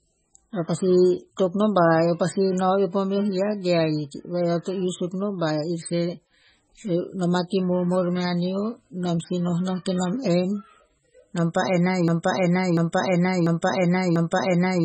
Eo pasi tok no ba, eo pasi no eo po meo yia ge ahik. Ve eo to iu suk no bah, ir sih, noma i momor mea neo, nom si nohnoh ke nom en, nom pa en ahik